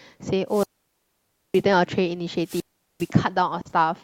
say return our tray initiative cut down our staff